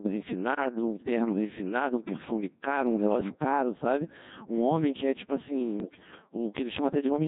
refinado, um terno refinado, um perfume caro, um relógio caro, sabe? Um homem que é, tipo assim, o que ele chama até de homem